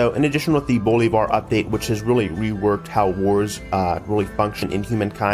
though, in addition with the Bolivar update, which has really reworked how wars uh, really function in humankind,